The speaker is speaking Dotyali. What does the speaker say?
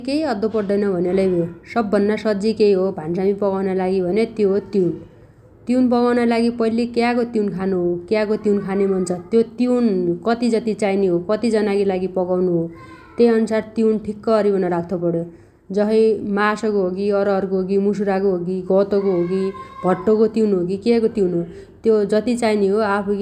केइ अद्दो पड्डैन भन्यालै भ्यो । सब्भन्ना सज्जि केइ हो भान्सामी पगाउना लागि भने त्यो हो तिउन । तिउन पगाउनाइ लागि पैल्ली क्यागो तिउन खानो हो क्यागो तिउन खानेमन छ त्यो तिउन कति जति चाइने हो कति जनागी पगाउनु हो तैअन्सार तिउन ठिक्क अरिबन राख्तो पण्यो । जसइ मासगो होकी अरहरगो होगी मुसुरागो होगी गतगो होगी भट्टगो तिउन होगी केगो तिउन हो त्यो जति चाइने हो आफुगी